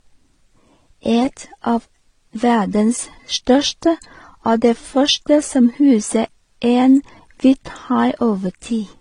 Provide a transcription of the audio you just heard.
Et av verdens største, og det første som huset en hvithai over tid.